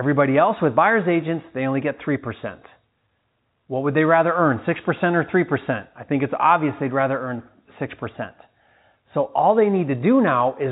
Everybody else with buyer's agents, they only get 3%. What would they rather earn, 6% or 3%? I think it's obvious they'd rather earn 6%. So all they need to do now is